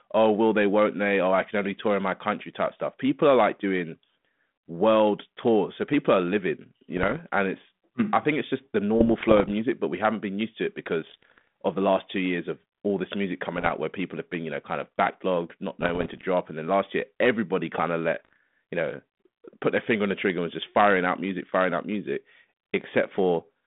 oh, will they, won't they? Oh, I can only tour in my country type stuff. People are like doing world tours. So people are living, you know? And it's mm. I think it's just the normal flow of music, but we haven't been used to it because of the last two years of all this music coming out where people have been, you know, kind of backlogged, not knowing when to drop. And then last year everybody kind of let, you know, put their finger on the trigger and was just firing out music, firing out music, except for